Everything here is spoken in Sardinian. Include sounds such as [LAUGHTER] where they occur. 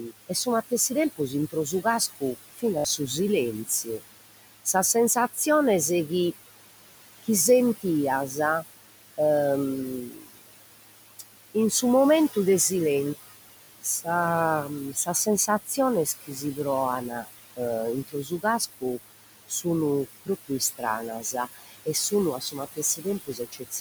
su matessi tempus intro su cascu fina su selenziu, sas sensazziones chi chi sentias [HESITATION] in su momentu de [HESITATION] sa sas sensazziones chi si proan e intro su casu sun propriu istranas e sun a su matessi tempus